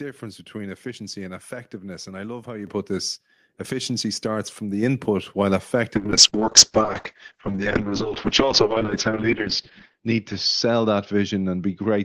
difference between efficiency and effectiveness. And I love how you put this efficiency starts from the input, while effectiveness works back from the end result, which also highlights how leaders need to sell that vision and be great